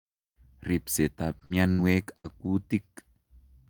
RIPSETAB MIANWEK AK KUTIK